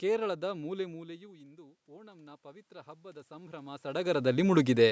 ಕೇರಳದ ಮೂಲೆ ಮೂಲೆಯೂ ಇಂದು ಓಣಂನ ಪವಿತ್ರ ಹಬ್ಬದ ಸಂಭ್ರಮ ಸಡಗರದಲ್ಲಿ ಮುಳುಗಿದೆ.